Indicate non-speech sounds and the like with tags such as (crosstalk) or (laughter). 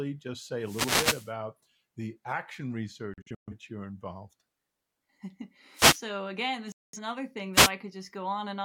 just say a little bit about the action research in which you're involved? (laughs) so again, this another thing that I could just go on and